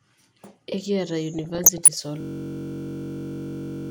Ekiata universities